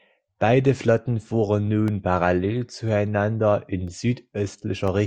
Beide Flotten fuhren nun parallel zueinander in südöstlicher